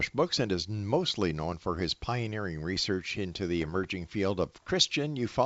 books and is mostly known for his pioneering research into the emerging field of Christian